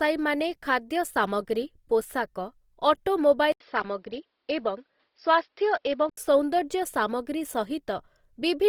ବ୍ୟବସାୟୀମାନେ ଖାଦ୍ୟ ସାମଗ୍ରୀ, ପୋଷାକ, ଅଟୋମୋବାଇଲ୍ ସାମଗ୍ରୀ ଏବଂ ସ୍ୱାସ୍ଥ୍ୟ ଏବଂ ସୌନ୍ଦର୍ଯ୍ୟ ସାମଗ୍ରୀ ସହିତ ବିଭିନ୍ନ